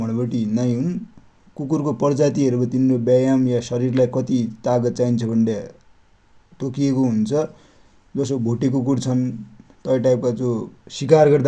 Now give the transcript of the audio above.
भन्बटि नाइ हुन । कुकुरको प्रजाति हेरि बटि तिनरो ब्यायाम या शरिर लाइ कति तागत चाइन्छ भन्बटी तोकिएको हुन्छ । जसो भोटे कुकुर छ्न, तै प्रकारका जो सिकार गर्दा